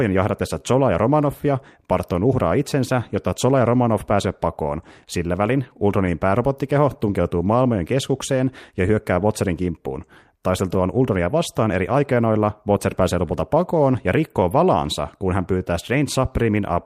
jahdatessa Zola ja Romanoffia, Barton uhraa itsensä, jotta Zola ja Romanoff pääsevät pakoon. Sillä välin Ultronin päärobottikeho tunkeutuu maailmojen keskukseen ja hyökkää Watserin kimppuun. Taisteltuaan Uldonia vastaan eri aikeanoilla, Watcher pääsee lopulta pakoon ja rikkoo valansa, kun hän pyytää Strange Supremin